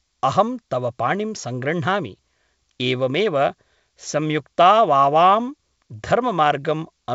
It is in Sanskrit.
अहं तव पाणिं संगृह्णामि, एवमेव संयुक्तावावां धर्ममार्गम्